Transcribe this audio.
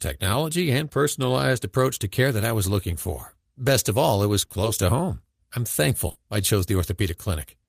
technology, and personalized approach to care that I was looking for. Best of all, it was close to home. I'm thankful I chose the orthopedic clinic.